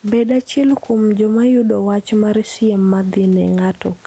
Bed achiel kuom joma yudo wach mar siem ma dhi ne ng'ato